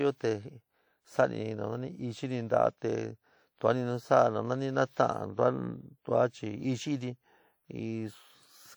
te sa'ani ichɨni nta'a te tuaáni nasa'a nanani nata'an tuan tua chi ichi ni in